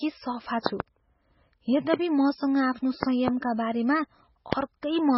सफा छु यद्यपि मसँग आफ्नो संयमका बारेमा अर्कै